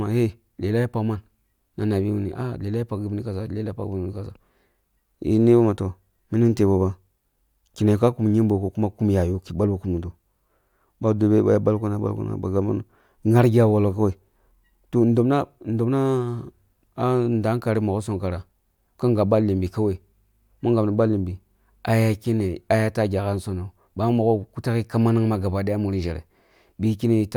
ma’ he lelah ya pag-man na nabi wini lelah ya pag-gīmi kaza ya pag-kza, bi neboh ma mini ni yeboh ba’ kene ka kum yimgboh ko kuma ka kum yaya’yo ki ɓalbo kun mudoh, bwa dobeh bah balkun, ya balkun, ya balkun ki knar-ghe a wolo kawai to ndobna a ndah-nkari sonkara ki ngeb ɓah līmbi kawai, mun gabni ba limbi a’ya keneh a’ya tah-nsono, ɓah nmogho kutakeh kamina gaba daya a muri nyereh ɓi keneh ya